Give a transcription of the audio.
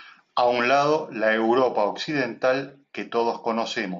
A un lado, la europa occidental que todos conocemos.